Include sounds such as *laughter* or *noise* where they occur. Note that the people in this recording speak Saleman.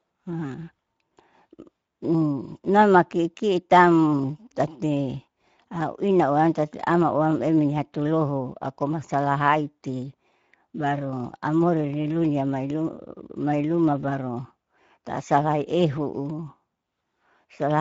*noise* nama kikitam tati auinawam tati amauwam emini hatuloho akoma salahaiti baru au mori nilunia mailuma mailuma baru tasalahai ehu'u